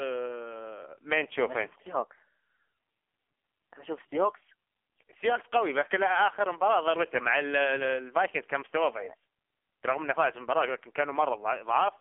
ما نشوف السي هوكس انا اشوف السي هوكس سيولز قوي لكن اخر مباراه ضربته مع الفايكنز كان مستواه ضعيف رغم انه فاز المباراه لكن كانوا مره ضعاف